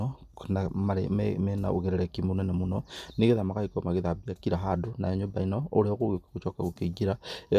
mena ũigĩrĩrĩki mũnene mũno nĩgetha magagĩkorwo magĩthambia kira handũ na nĩ getha nyũmba ĩno ũrĩa ũgũgĩcoka gũkĩingĩra